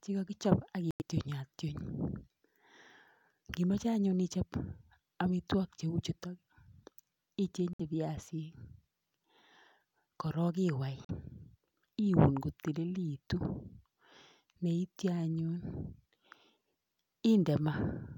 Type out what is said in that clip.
chekokichob ak kitionyotiony. Yon iimoche anyun ichob amitwogiichu ichenge biasik, korong iwai, iun kotililekitun neityo anyun indeed maa